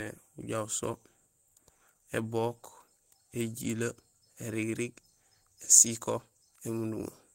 ujaaw so: ébook, éjilee, érigirig, ésiko, émunduŋo.